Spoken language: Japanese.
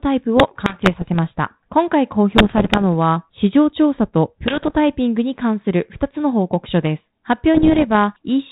タイプを完成させました。今回公表されたのは、市場調査とプロトタイピングに関する2つの報告書です。発表によれば、